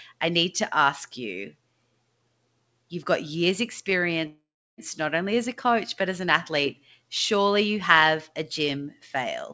I need to ask you You've got years' experience, not only as a coach, but as an athlete. Surely you have a gym fail.